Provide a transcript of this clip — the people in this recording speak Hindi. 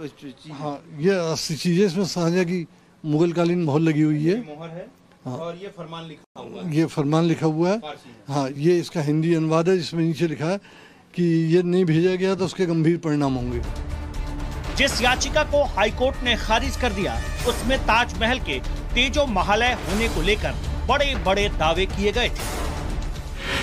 चीज़ हाँ ये असली चीज़ें इसमें शाहजहाँ की मुगल कालीन मोहर लगी हुई है मोहर है हाँ। और ये फरमान लिखा हुआ है ये फरमान लिखा हुआ है हाँ ये इसका हिंदी अनुवाद है जिसमें नीचे लिखा है कि ये नहीं भेजा गया तो उसके गंभीर परिणाम होंगे जिस याचिका को हाईकोर्ट ने खारिज कर दिया उसमें ताजमहल के तेजो महालय होने को लेकर बड़े बड़े दावे किए गए थे